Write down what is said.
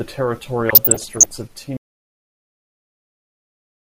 the territorial districts of